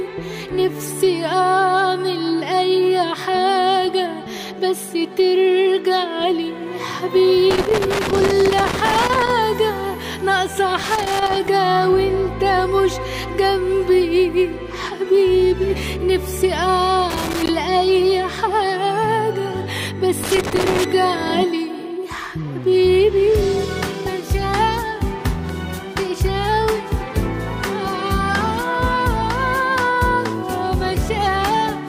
نفسي اعمل اي حاجة بس ترجع لي حبيبي كل حاجة ناقصة حاجة وانت مش جنبي حبيبي نفسي اعمل اي حاجة بس ترجع لي حبيبي